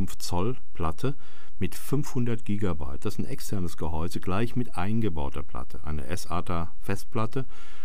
Zoll Platte mit 500 GB. Das ist ein externes Gehäuse gleich mit eingebauter Platte, eine SATA Festplatte